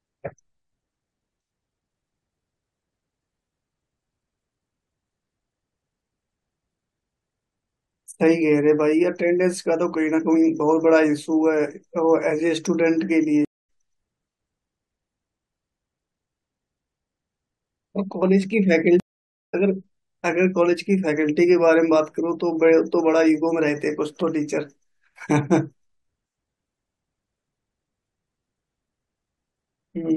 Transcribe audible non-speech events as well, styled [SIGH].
सही कह रहे भाई अटेंडेंस का तो कहीं ना कहीं बहुत बड़ा इशू है एज ए स्टूडेंट के लिए और कॉलेज की फैकल्टी अगर अगर कॉलेज की फैकल्टी के बारे में बात करूँ तो बड़े तो बड़ा ईगो में रहते हैं कुछ तो टीचर [LAUGHS] हम्म